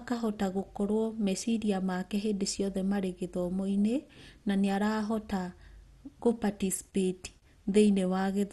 akahota gũkorwo meciria make hĩndĩ ciothe marĩ gĩthomo-inĩ na nĩ arahota gũ participate thĩinĩ wa